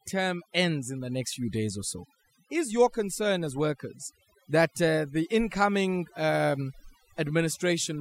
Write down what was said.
term ends in the next few days or so. Is your concern as workers that uh, the incoming um, administration